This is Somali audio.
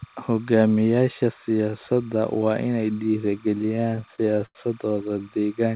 Hoggaamiyeyaasha siyaasadda waa in ay dhiirrigeliyaan siyaasado deegaanka